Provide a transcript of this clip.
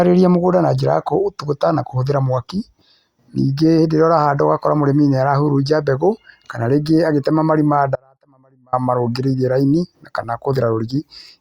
kũharĩria mũgũnda na njĩra ya gũtũgũta na kũhũthĩra mwaki, nĩnge rĩrĩa ũrahanda ũgakũra mũrĩmi nĩarahũrũja mbegũ kana rĩngĩ agĩtĩma marima marũngĩrĩiriĩ raini kana kũhũthĩra rũrigi,